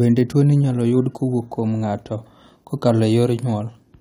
bende tuoni inyalo yud ka owuok kuom ng'ato kakalo eyor nyuol?